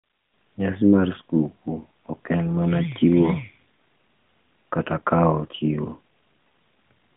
Nyasi mar skuku ok en mana chiwo kata kawo chiwo.